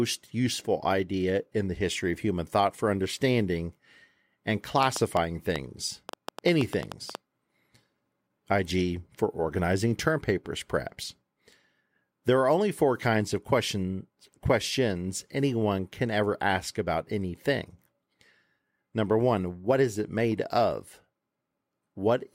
most useful idea in the history of human thought for understanding and classifying things, any things, i.g., for organizing term papers, perhaps. There are only four kinds of questions anyone can ever ask about anything Number one, what is it made of? What